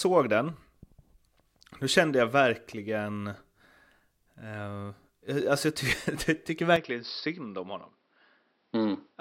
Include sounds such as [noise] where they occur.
såg den, då kände jag verkligen... Eh, eh alltså jag, ty jag, [laughs] tycker verkligen synd om honom. Mm.